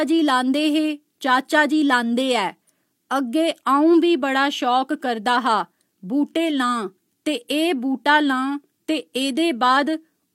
जी लांदे हे चाचा जी लांदे है अग्गे अ'ऊं बी बड़ा शौक करदा हा बूहटे लां ते एह् बूह्टा लां ते ऐदे बाद